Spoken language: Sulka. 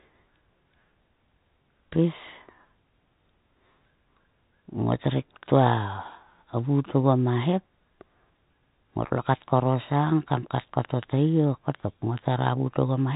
pis ngotvektua vuut oguo ma hep. Ngotlo kat korosang kam kata kotothi o kotok. Ngotlo kat korosang kam kata kotothi o kotok. Ngot hera vut oguo ma